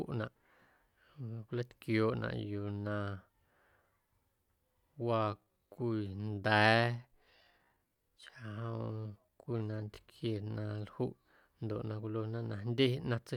ljuꞌnaꞌ cwilatquiooꞌnaꞌ yuu na waa cwii jnda̱a̱ chaꞌjom cwii nantquie na ljuꞌ ndoꞌ na cwiluena na jndye ꞌnaⁿ